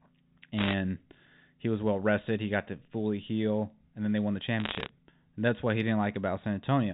and he was well rested. He got to fully heal and then they won the championship. And that's what he didn't like about San Antonio.